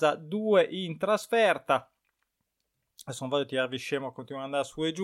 2 in trasferta. Adesso non voglio tirarvi scemo, continuo ad andare su e giù,